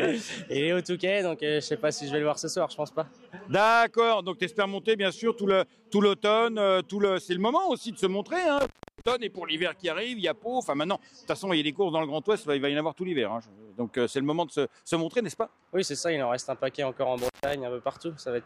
Il est au Touquet, donc je euh, je sais pas si je vais le voir ce soir. Je pense pas. D'accord. Donc tu espères monter, bien sûr, tout le tout l'automne, euh, tout le. C'est le moment aussi de se montrer hein, l'automne et pour l'hiver qui arrive. Il y a peau, Enfin maintenant, de toute façon, il des courses dans le Grand Ouest, il va y en avoir tout l'hiver. Hein. Donc euh, c'est le moment de se, montrer, n'est-ce pas Oui, c'est ça. Il en reste un paquet encore en un peu partout. Ça va être